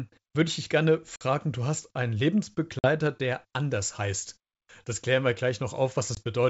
würde ich dich gerne fragen, du hast einen Lebensbegleiter, der anders heißt. Das klären wir gleich noch auf, was das bedeutet.